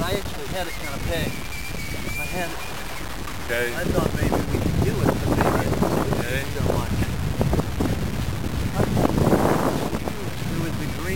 I actually had it kind of pegged. I had it. Okay. I thought maybe we could do it, but maybe it's switching okay. so much. I thought maybe we could do it. It was a